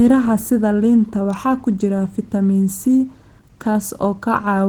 Miraha sida liinta waxaa ku jira fitamiin C kaas oo ka